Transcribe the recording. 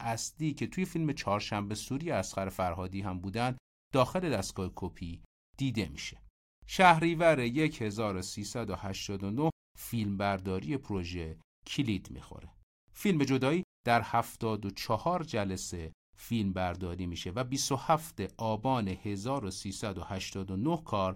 اصلی که توی فیلم چهارشنبه سوری اسخر فرهادی هم بودن داخل دستگاه کپی دیده میشه شهریور 1389 فیلم برداری پروژه کلید میخوره فیلم جدایی در 74 جلسه فیلم برداری میشه و 27 آبان 1389 کار